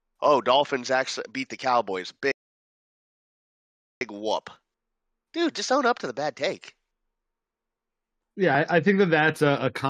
Oh, Dolphins actually beat the Cowboys. Big whoop. Dude, just own up to the bad take. Yeah, I think that that's a, a